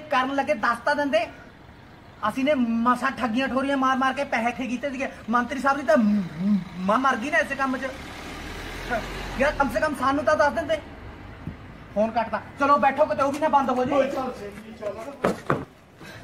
ਕਰਨ ਲੱਗੇ ਦੱਸਤਾ ਦਿੰਦੇ ਅਸੀਂ ਨੇ ਮਸਾ ਠੱਗੀਆਂ ਠੋਰੀਆਂ ਮਾਰ ਮਾਰ ਕੇ ਪੈਸੇ ਇਕੱਠੇ ਕੀਤੇ ਸੀਗੇ ਮੰਤਰੀ ਸਾਹਿਬ ਦੀ ਤਾਂ ਮਾਂ ਮਰ ਗਈ ਨਾ ਇਸੇ ਕੰਮ 'ਚ ਯਾਰ ਕਮ ਸੇ ਕਮ ਸਾਨੂੰ ਤਾਂ ਦੱਸ ਦਿੰਦੇ ਫੋਨ ਕੱਟਦਾ ਚਲੋ ਬੈਠੋ ਕਿਤੇ ਉਹ ਵੀ ਨਾ ਬੰਦ ਹੋ ਜੇ ਚਲ ਚਲ